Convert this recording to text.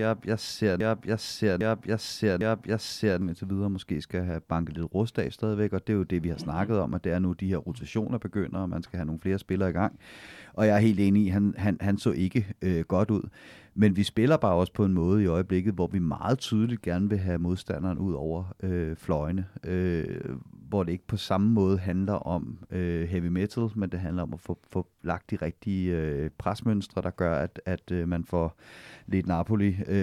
indtil videre, måske skal have banket lidt rust af stadigvæk, og det er jo det, vi har snakket om, at det er nu, de her rotationer begynder, og man skal have nogle flere spillere i gang og jeg er helt enig i, han, han, han så ikke øh, godt ud. Men vi spiller bare også på en måde i øjeblikket, hvor vi meget tydeligt gerne vil have modstanderen ud over øh, fløjene, øh, hvor det ikke på samme måde handler om øh, heavy metal, men det handler om at få, få lagt de rigtige øh, presmønstre, der gør, at, at øh, man får lidt Napoli øh,